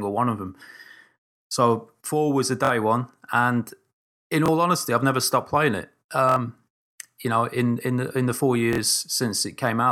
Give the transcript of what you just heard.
one of them. So four was a day one, and in all honesty, I've never stopped playing it. Um, you know, in in the, in the four years since it came out,